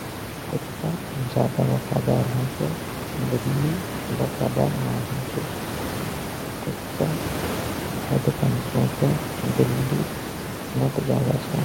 कुत्ता ज्यादा बफ़ादार होतेंयो, बिल्ली नये होंतेइन। कुत्ता बहुत कम सोयतेंयो, बिल्ली निक ज्यादा